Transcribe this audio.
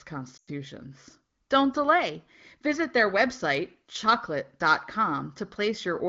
constitutions. Don't delay! Visit their website, chocolate.com, to place your